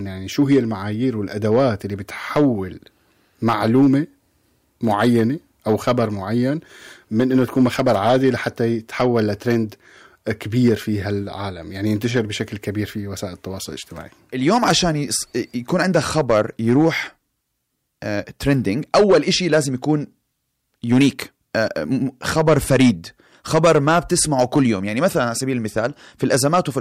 يعني شو هي المعايير والادوات اللي بتحول معلومه معينه او خبر معين من انه تكون خبر عادي لحتى يتحول لترند كبير في هالعالم يعني ينتشر بشكل كبير في وسائل التواصل الاجتماعي اليوم عشان يص... يكون عندك خبر يروح آه، ترندنج اول شيء لازم يكون يونيك آه، خبر فريد خبر ما بتسمعه كل يوم يعني مثلا على سبيل المثال في الازمات وفي